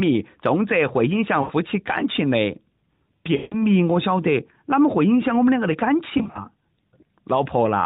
秘，重则会影响夫妻感情的。’便秘我晓得，哪么会影响我们两个的感情嘛？老婆啦，